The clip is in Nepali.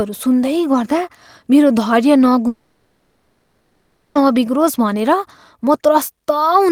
सुन्दै गर्दा मेरो धैर्य नगुमोस् नबिग्रोस् भनेर म त्रस्त हुन